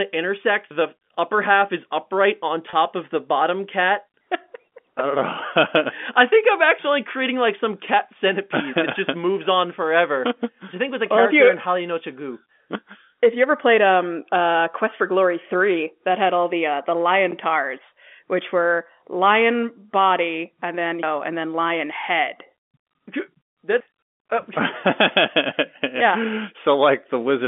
of intersect. the upper half is upright on top of the bottom cat. I don't know. I think I'm actually creating like some cat centipede that just moves on forever, which I think was a character in Hali no Chagu if you ever played um uh Quest for Glory 3 that had all the uh the lion tars which were lion body and then torso and then lion head. That uh, Yeah. So like the Wizard